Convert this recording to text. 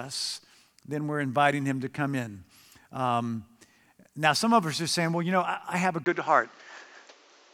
us, then we're inviting Him to come in. Um, now, some of us are saying, well, you know, I, I have a good heart.